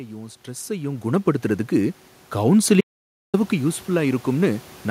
ஸ்ட்ரெஸ்ஸையும் குணப்படுத்தறதுக்கு கவுன்சிலிங் அளவுக்கு யூஸ்ஃபுல்லா இருக்கும்னு